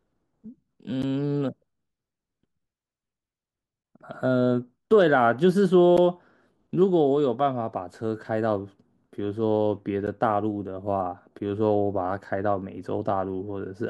嗯，呃，对啦，就是说，如果我有办法把车开到，比如说别的大陆的话，比如说我把它开到美洲大陆或者是